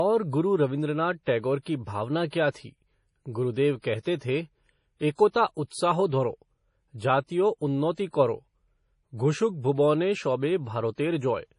और गुरुदेव रवींद्रनाथ टैगोर की भावना क्या थी, गुरुदेव कहते थे एकोता उत्साहो धॉरो, जातियो उन्नॉति कॉरो, घुशुक भुबॉने शॉबे भारोतेर जॉय!